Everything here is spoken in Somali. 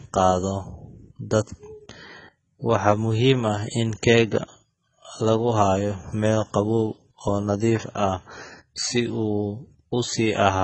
dad. Waxaa muhiim ah in keega lagu hayo meel qabow oo nadiif ah si uu u sii